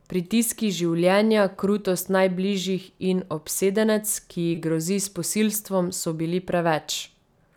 Pritiski življenja, krutost najbližjih in obsedenec, ki ji grozi s posilstvom, so bili preveč.